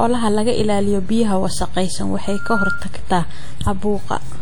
xoolaha laga ilaaliyo biyaha wasakhaysan waxay ka hortagtaa caabuqa.